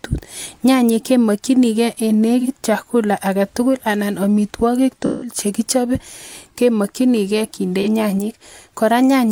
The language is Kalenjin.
Nyanyik kemokchinigei en chakula agetugul anan amitwogik chekichobe kemokchinigei kinde nyanyiik. Koranyanyik